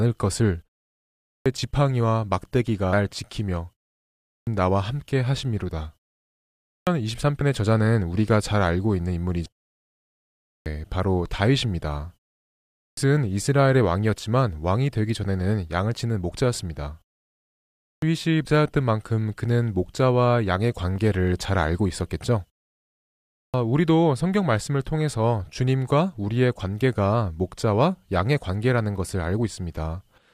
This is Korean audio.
것을 지팡이와 막대기가 날 지키며 나와 함께 하심이로다. 시편 23편의 저자는 우리가 잘 알고 있는 인물이죠. 네, 바로 다윗입니다. 다윗은 이스라엘의 왕이었지만 왕이 되기 전에는 양을 치는 목자였습니다. 다윗이 목자였던 만큼 그는 목자와 양의 관계를 잘 알고 있었겠죠. 어, 우리도 성경 말씀을 통해서 주님과 우리의 관계가 목자와 양의 관계라는 것을 알고 있습니다.